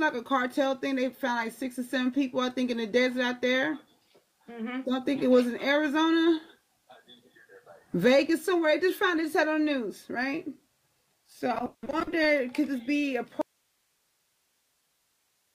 like a cartel thing. They found like six or seven people I think in the desert out there. Mm-hmm. I think it was in Arizona, Vegas somewhere. They just found this head on the news, right? So I wonder, could this be a part?